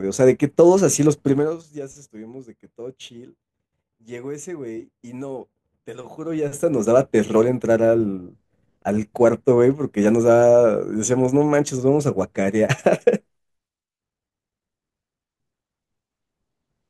o sea, de que todos así los primeros días estuvimos de que todo chill, llegó ese güey y no, te lo juro, ya hasta nos daba terror entrar al, al cuarto, güey, porque ya nos daba, decíamos, no manches, nos vamos a guacarear.